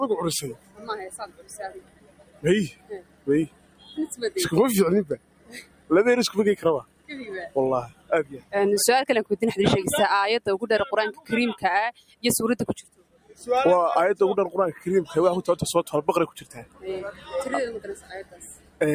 adigu curisay ma heesaan curisay bay bay iskuma fiicninba labeer iskuma gey karaba والله أبيع. سؤال كلام كنت نحضر شيء ساعة يتوجد القرآن كريم كأ يسورة كتير. waa aayadda ugu dhan qur-aanka kariimka waa horta horta sababta hore baqray ku jirtaa